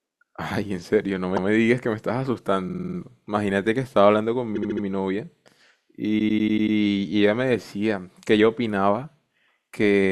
Ay, en serio, no me digas que me estás asustando. Imagínate que estaba hablando con mi novia y, y ella me decía que ella opinaba que